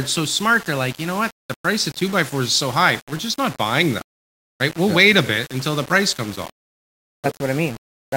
so smart, they're like, you know what, the price of two by fours is so high, we're just not buying them, right? We'll yeah. wait a bit until the price comes off. That's what I mean.